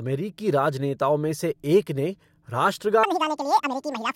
अमेरिकी राजनेताओं में से एक ने राष्ट्रगान नहीं गाने के लिए अमेरिकी महिला